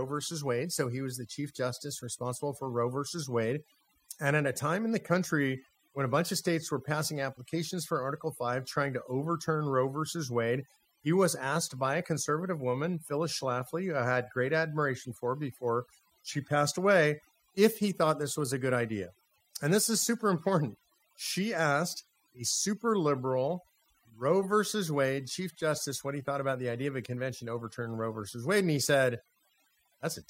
versus Wade. So he was the Chief Justice responsible for Roe versus Wade. And at a time in the country when a bunch of states were passing applications for Article 5, trying to overturn Roe versus Wade, he was asked by a conservative woman, Phyllis Schlafly, who I had great admiration for before she passed away, if he thought this was a good idea. And this is super important. She asked a super liberal Roe versus Wade, Chief Justice, when he thought about the idea of a convention overturn Roe versus Wade, and he said, That's a